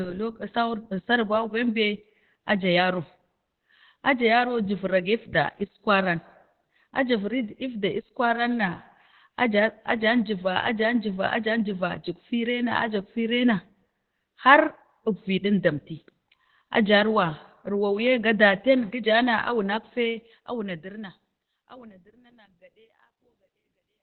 lok, sau banbe aja yarba, aja yar ja yaragafda, əskwaran aja virifda əskwaran na, a jan ji va, an jan ji va, gikfi rena a jikfi rena har əfviɗin dandamti, a jarwa, wurwo ye ga daten, gu ga na wunakfe, a wuna durna, a wuna durna na gadi akwo gadi